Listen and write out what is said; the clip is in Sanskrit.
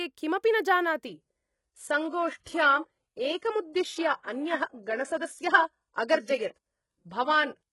किमपि न जानाति, सङ्गोष्ठ्याम् एकमुद्दिश्य अन्यः गणसदस्यः अगर्जयत्। "भवान्